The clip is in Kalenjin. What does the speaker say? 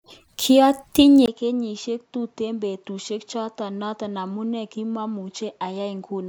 Kiotinye kenyishek tuten betushek choton noton amune kimomuche ayai kounon.